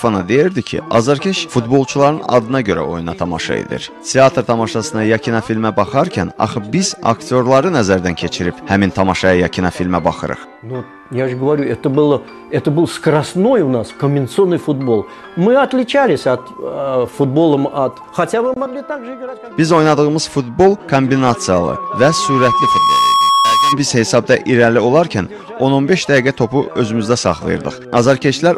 deyirdi ki, azarkeş futbolçuların adına görə oyuna tamaşa edir. Teatr tamaşasına ya kinofilmə baxarkən axı biz aktyorları nəzərdən keçirib həmin tamaşaya ya kinofilmə baxırıq. Ну, Я же говорю, это, было, это был скоростной у нас комбинационный футбол. Мы отличались от э, футbolum от... Хотя мы могли так же играть, как... Biz oynadığımız futbol kombinasiyalı və sürətli futbol idi. Bəzən biz hesabda irəli olarkən 10-15 dəqiqə topu özümüzdə saxlayırdıq. Azarkeşlər